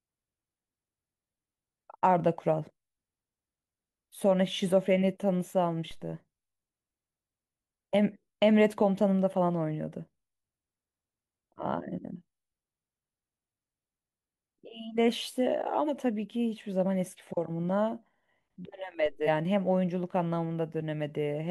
Arda Kural. Sonra şizofreni tanısı almıştı. Em Emret Komutanım'da falan oynuyordu. Aynen. İyileşti ama tabii ki hiçbir zaman eski formuna dönemedi. Yani hem oyunculuk anlamında dönemedi,